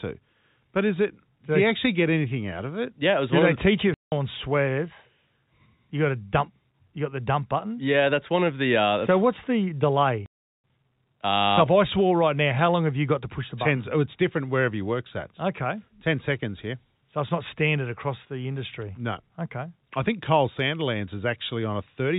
to. But is it? Do, do you actually get anything out of it? Yeah, it was. Do they of, teach you if someone swears? You got to dump. You got the dump button. Yeah, that's one of the. Uh, so what's the delay? Uh, so if I swore right now, how long have you got to push the button? Ten, oh, it's different wherever you work, at. Okay. 10 seconds here. So it's not standard across the industry? No. Okay. I think Kyle Sandilands is actually on a 30